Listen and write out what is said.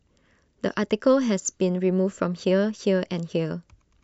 the article has been removed from here here and here